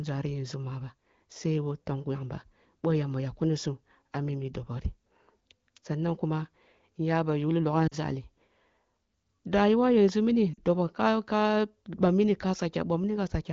zumza ri yanzu maba sai wa tong yamba bol, oh ri, sannnan kuma nyeba yughli logha nzali rayuwa yanzu mini doboh ka ka bom mini ka sakeh bom mini ka sakeh